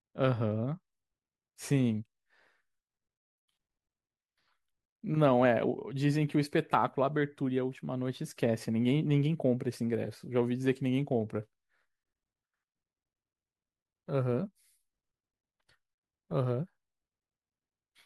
Aham. Sim. Não, é. o- Dizem que o espetáculo, a abertura e a última noite esquece. Ninguém, ninguém compra esse ingresso. Já ouvi dizer que ninguém compra. Aham, aham.